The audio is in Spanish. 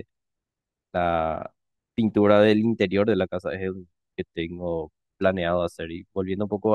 la pintura del interior de la casa. Es el que tengo planeado hacer. Y volviendo un poco